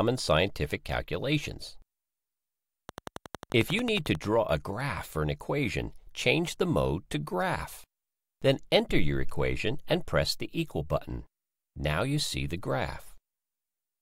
scientific calculations. If you need to draw a graph or an equation, change the mode to graph. Then enter your equation and press the equal button. Now you see the graph.